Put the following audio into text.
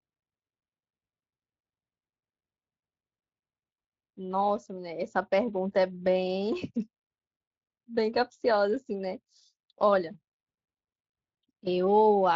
Nossa, menina, essa pergunta é bem, bem capciosa, assim, né? Olha, eu